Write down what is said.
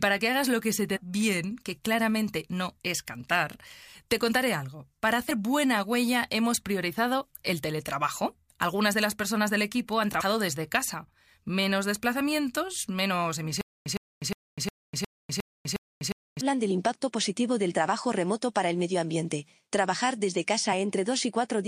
para que hagas lo que se te bien, que claramente no es cantar, te contaré algo. Para hacer buena huella hemos priorizado el teletrabajo algunas de las personas del equipo han trabajado desde casa. Menos desplazamientos, menos emisiones, hablan del impacto positivo del trabajo remoto para el medio ambiente. Trabajar desde casa entre dos y cuatro